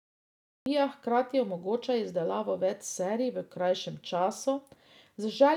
hkrati omogoča izdelavo več serij v krajšem času, z